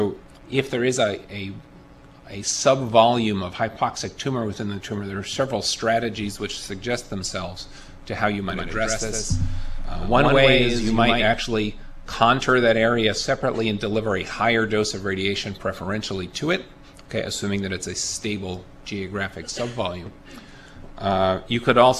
if there is a, a a subvolume of hypoxic tumor within the tumor, there are several strategies which suggest themselves to how you might address this. Uh, one way is you might actually contour that area separately and deliver a higher dose of radiation preferentially to it, okay, assuming that it's a stable geographic subvolume. Uh, you could